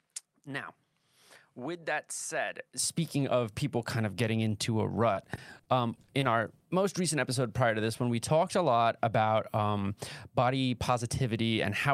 now with that said, speaking of people kind of getting into a rut, um, in our most recent episode prior to this one, we talked a lot about um, body positivity and how